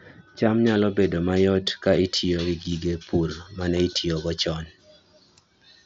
cham nyalo bedo mayot ka itiyo gi gige pur ma ne itiyogo chon